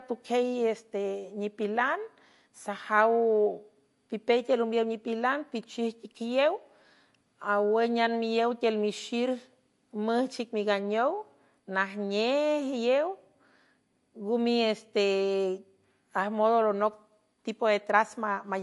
tuquieyeste nipilan sjw pipey tiül umbiow nipilan pichijtiqlew awǘnan miíow tiül mixir müjchic miganeow najnej yew ngu mies te ajmodoolonoc tipo de tras